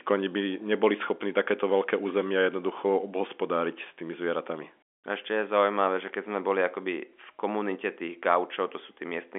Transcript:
koní by neboli schopní takéto veľké územia jednoducho obhospodáriť s tými zvieratami. Ešte je zaujímavé, že keď sme boli akoby v komunite tých gaučov, to sú tí miestni